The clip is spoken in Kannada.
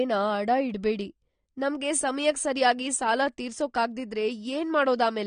ಅಡ ಇಡ್ಬೇಡಿ. ನಮ್ಗೆ ಸಮಯಕ್ ಸರ್ಯಾಗಿ ಸಾಲ ತೀರ್ಸೋಕಾಗ್ದಿದ್ರೆ ಏನ್ಮಾಡೋದು ಆಮೇಲೆ?